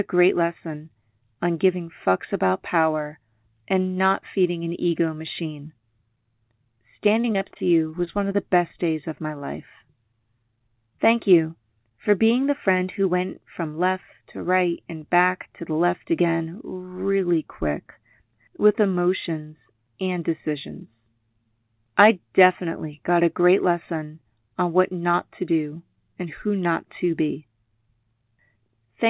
a great lesson on giving fucks about power and not feeding an ego machine standing up to you was one of the best days of my life. Thank you for being the friend who went from left to right and back to the left again really quick with emotions and decisions. I definitely got a great lesson on what not to do and who not to be.